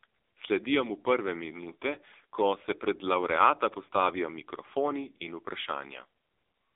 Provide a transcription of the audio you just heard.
Sledijo mu prve minute, ko se pred lavreata postavijo mikrofoni in vprašanja.